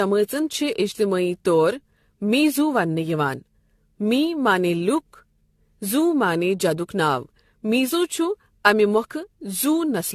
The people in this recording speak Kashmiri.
جمٲژن چھِ اِجتِمٲعی طور میٖزو ونٛنہٕ یِوان مِی معنی لُکھ، زو معنی جَدُک ناو، میٖزو چھِ اَمہِ مۄکھٕ زو